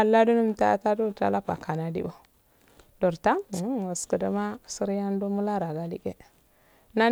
haldo muuta ata kanadi o lota uskudum suriyand mulara gadiqe nandu